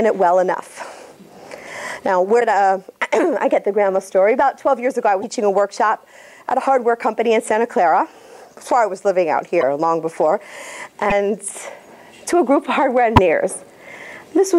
it well enough. Now, where did uh, I get the grandma story? About 12 years ago, I was teaching a workshop at a hardware company in Santa Clara before I was living out here, long before, and to a group of hardware engineers. This